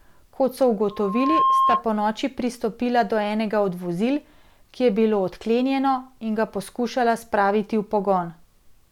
Kot so ugotovili, sta ponoči pristopila do enega od vozil, ki je bilo odklenjeno, in ga poskušala spraviti v pogon.